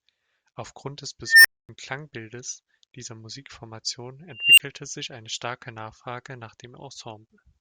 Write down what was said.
Aufgrund des besonderen Klangbildes dieser Musikformation entwickelte sich eine starke Nachfrage nach dem Ensemble.